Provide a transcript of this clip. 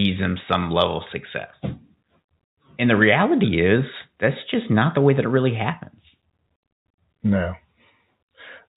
them some level of success. And the reality is that's just not the way that it really happens. No.